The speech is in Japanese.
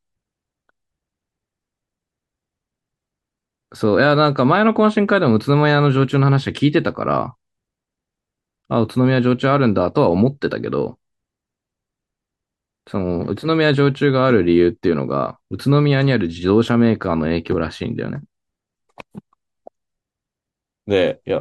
そう、いや、なんか前の懇親会でも宇都宮の常駐の話は聞いてたから、あ、宇都宮常駐あるんだとは思ってたけど、その、宇都宮常駐がある理由っていうのが、宇都宮にある自動車メーカーの影響らしいんだよね。で、いや、